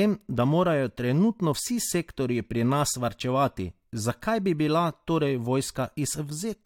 tem, da morajo trenutno vsi sektorji pri nas varčevati, zakaj bi bila torej vojska izvzeta?